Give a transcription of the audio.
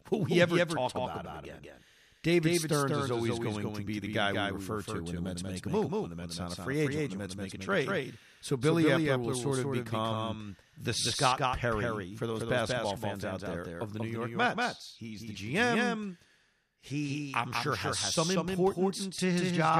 Will we ever talk about him again? David Stearns is always going to be the guy we refer to when the Mets make a move, when the Mets sign a free agent, when the Mets make a trade. So Billy Eppler will sort of become the Scott Perry for those basketball fans out there of the New York Mets. He's the GM. He, I'm sure, has some importance to his